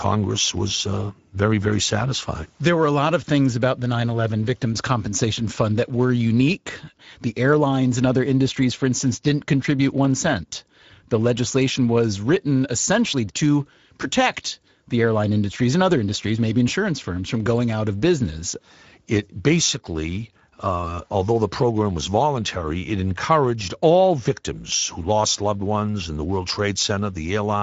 Congress was uh, very, very satisfied. There were a lot of things about the 9 11 Victims Compensation Fund that were unique. The airlines and other industries, for instance, didn't contribute one cent. The legislation was written essentially to protect the airline industries and other industries, maybe insurance firms, from going out of business. It basically uh, although the program was voluntary, it encouraged all victims who lost loved ones in the World Trade Center, the